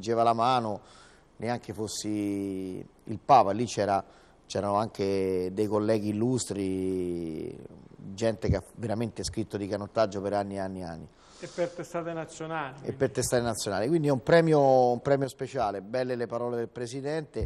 stringeva la mano, neanche fossi il Papa, lì c'erano anche dei colleghi illustri, gente che ha veramente scritto di canottaggio per anni e anni e anni. E per testate nazionali. E per testate nazionali, quindi è un premio, un premio speciale, belle le parole del Presidente.